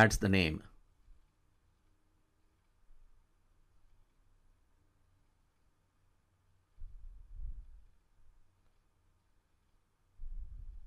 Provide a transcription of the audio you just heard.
adds the name.